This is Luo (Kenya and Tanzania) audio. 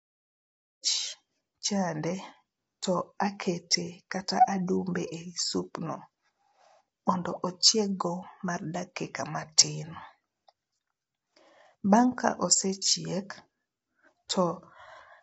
kawo rech chande to akete kata adumbe e supno mondo ochieg go mar dakika matin. Bang' ka osechiek to